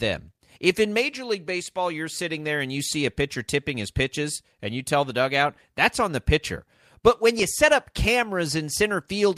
them. If in Major League Baseball you're sitting there and you see a pitcher tipping his pitches and you tell the dugout, that's on the pitcher. But when you set up cameras in center field